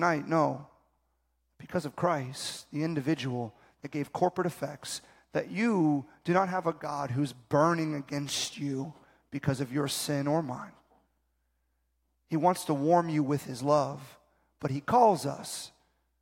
tonight, no, because of Christ, the individual that gave corporate effects, that you do not have a God who's burning against you because of your sin or mine. He wants to warm you with his love, but he calls us